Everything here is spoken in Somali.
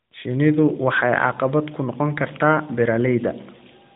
Shinnidu waxay caqabad ku noqon kartaa beeralayda.